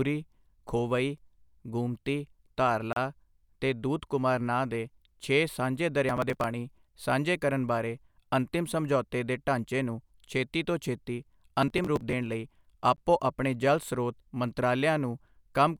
ਮੁਹੂਰੀ, ਖੋਵਈ, ਗੁਮਤੀ, ਧਾਰਲਾ ਤੇ ਦੂਧਕੁਮਾਰ ਨਾਂ ਦੇ ਛੇ ਸਾਂਝੇ ਦਰਿਆਵਾਂ ਦੇ ਪਾਣੀ ਸਾਂਝੇ ਕਰਨ ਬਾਰੇ ਅੰਤਿਮ ਸਮਝੌਤੇ ਦੇ ਢਾਂਚੇ ਨੂੰ ਛੇਤੀ ਤੋਂ ਛੇਤੀ ਅੰਤਿਮ ਰੂਪ ਦੇਣ ਲਈ ਆਪੋ ਆਪਣੇ ਜਲ ਸਰੋਤ ਮੰਤਰਾਲਿਆਂ ਨੂੰ ਕੰਮ